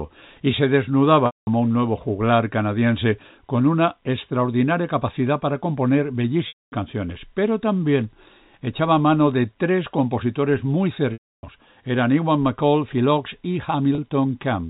y se desnudaba como un nuevo juglar canadiense con una extraordinaria capacidad para componer bellísimas canciones, pero también echaba mano de tres compositores muy cercanos. Eran Iwan McCall, Philox y Hamilton Camp.